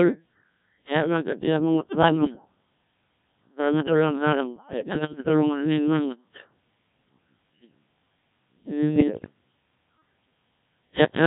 dep magat diamu ngat taranu prama dul anga rarlang, etana madul ngara nin mangat. Nani tiatrangat